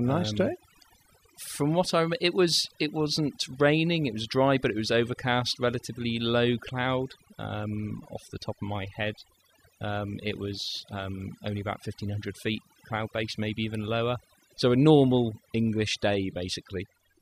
nice um, day? From what I remember, it was. It wasn't raining. It was dry, but it was overcast, relatively low cloud. Um, off the top of my head, um, it was um, only about fifteen hundred feet cloud based, maybe even lower. So a normal English day, basically,